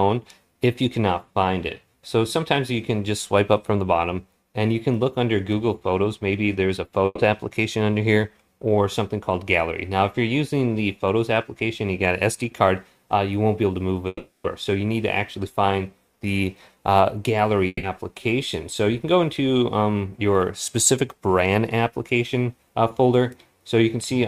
phone if you cannot find it. So sometimes you can just swipe up from the bottom and you can look under Google Photos. Maybe there's a Photos application under here or something called Gallery. Now, if you're using the Photos application, you got an SD card, uh, you won't be able to move over. So you need to actually find the uh, gallery application. So you can go into um, your specific brand application uh, folder. So you can see